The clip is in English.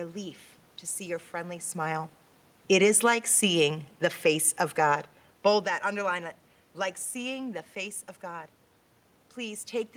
relief to see your friendly smile. It is like seeing the face of God. Bold that, underline it. Like seeing the face of God. Please take